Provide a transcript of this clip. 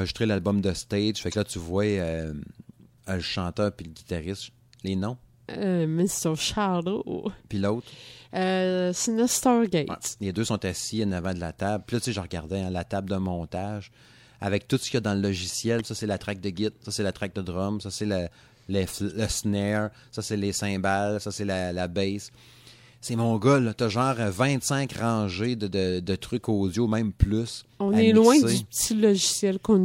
enregistré l'album de stage. Fait que là, tu vois... Euh, ah, le chanteur puis le guitariste, les noms? Euh, Mr. Shadow. Puis l'autre? Euh, Sinister Gate. Les deux sont assis en avant de la table. Puis là, tu sais, je regardais hein, la table de montage avec tout ce qu'il y a dans le logiciel. Ça, c'est la track de guide, ça, c'est la track de drum, ça, c'est le, le snare, ça, c'est les cymbales, ça, c'est la, la bass c'est mon gars, là, t'as genre 25 rangées de, trucs audio, même plus. On est loin du petit logiciel qu'on